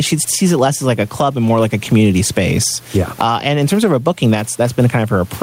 she sees it less as like a club and more like a community space. Yeah. Uh, and in terms of her booking, that's that's been kind of her